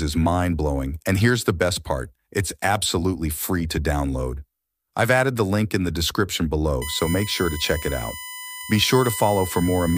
is mind-blowing, and here's the best part. It's absolutely free to download. I've added the link in the description below, so make sure to check it out. Be sure to follow for more